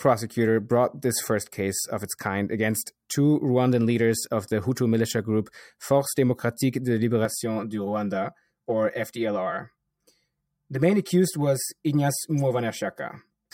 prosecutor brought this first case of its kind against two Rwandan leaders of the Hutu militia group Forces Démocratiques de Libération du Rwanda, or FDLR. The main accused was Ignace Murwanashyaka,